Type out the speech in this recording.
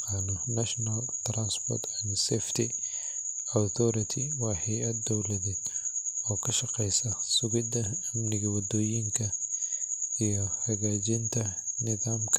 waa hayad dowladeed oo ka shaqeesa amnika wadoyinka,